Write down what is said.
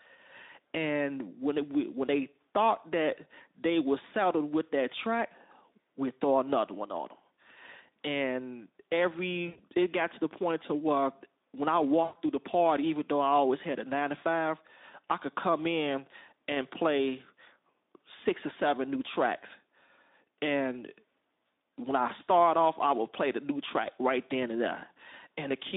And when it, when they thought that they were saddled with that track, we throw another one on them. And every it got to the point to where when I walked through the party, even though I always had a nine to five, I could come in and play six or seven new tracks. And when I start off, I would play the new track right then and there. And the kids